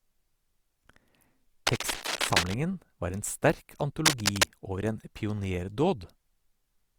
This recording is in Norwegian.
Tekstsamlingen var en sterk antologi over en pionerdåd.